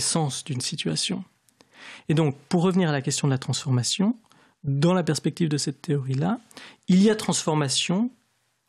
sens d'une situation. Et donc, pour revenir à la question de la transformation, dans la perspective de cette théorie-là, il y a transformation